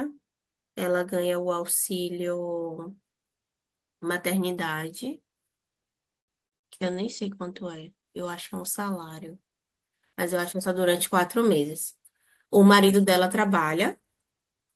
ela ganha o auxílio maternidade, que eu nem sei quanto é, eu acho que é um salário, mas eu acho que é só durante quatro meses. O marido dela trabalha